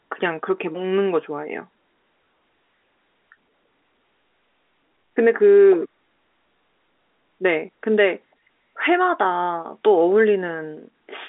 그냥 그렇게 먹는 거 좋아해요. 근데 그, 네. 근데 회마다 또 어울리는